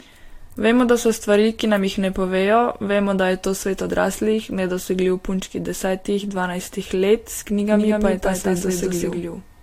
Vemo, da so stvari, ki nam jih ne povejo, vemo, da je to svet odraslih, nedosegljiv punčki desetih, dvanajstih let, s knjigami pa je ta svet dosegljiv.